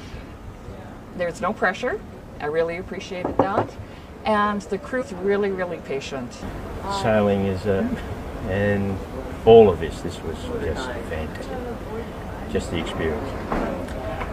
There's no pressure. I really appreciated that. And the crew was really, really patient. Um, Sailing is a, dream, and all of this, this was just fantastic. Just the experience.